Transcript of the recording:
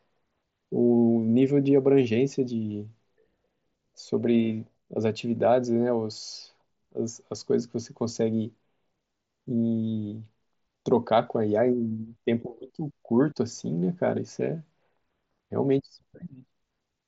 o nível de abrangência de, sobre as atividades, né? Os, as, as coisas que você consegue ir trocar com a IA em tempo muito curto, assim, né, cara? Isso é realmente